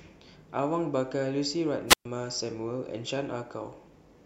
Awang Bakar Lucy Ratnammah Samuel and Chan Ah Kow